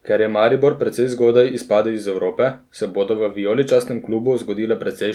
Ker je Maribor precej zgodaj izpadel iz Evrope, se bodo v vijoličastem klubu zgodile precejšnje